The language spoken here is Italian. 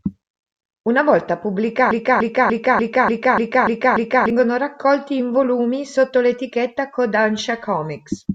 Una volta pubblicati vengono raccolti in volumi sotto l'etichetta Kodansha Comics.